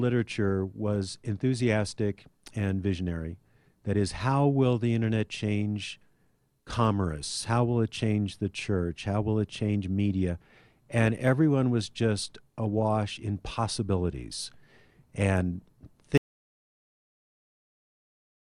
literature was enthusiastic and visionary. That is, how will the internet change commerce? How will it change the church? How will it change media? And everyone was just awash in possibilities and